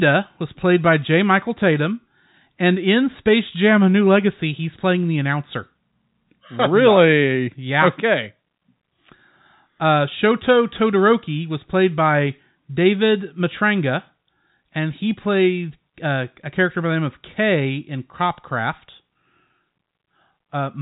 Iida was played by J. Michael Tatum, and in Space Jam: A New Legacy, he's playing the announcer. Really? Yeah. Okay. Uh, Shoto Todoroki was played by David Matranga, and he played uh, a character by the name of K in Cropcraft. Uh,